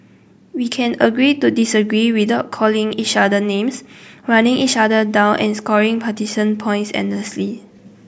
we can agree to disagree without calling each other names running each other down and scoring partisan points endlessly